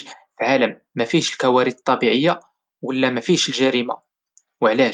فعالم مافيهش الكوارث الطبيعية ولا فعالم مافيهش الجريمة وعلاش؟